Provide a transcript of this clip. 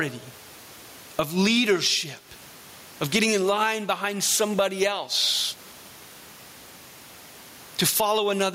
of leadership, of getting in line behind somebody else. To follow another's